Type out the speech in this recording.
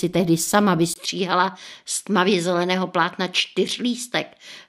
si tehdy sama vystříhala z tmavě zeleného plátna čtyřlístek,